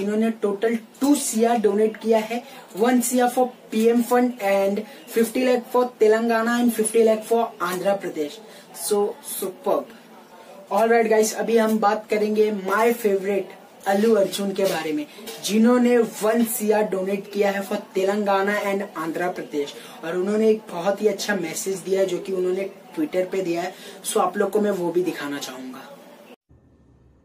जिन्होंने total two Siya donate किया है one CR for PM fund and fifty lakh for Telangana and fifty lakh for Andhra Pradesh so super all right guys अभी हम बात करेंगे माय फेवरेट अल्लू अर्जुन के बारे में जिन्होंने वन सिया डोनेट किया है फॉर तेलंगाना एंड आंध्र प्रदेश और उन्होंने एक बहुत ही अच्छा मैसेज दिया जो कि उन्होंने ट्विटर पे दिया है सो आप लोग को मैं वो भी दिखाना चाहूंगा